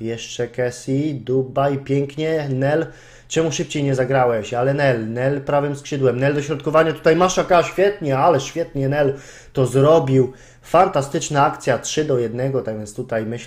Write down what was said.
Jeszcze Kessi. Dubaj. Pięknie. Nel. Czemu szybciej nie zagrałeś? Ale Nel, Nel prawym skrzydłem, Nel dośrodkowanie. Tutaj Maszaka, świetnie, ale świetnie Nel to zrobił. Fantastyczna akcja 3 do 1, tak więc tutaj myślę,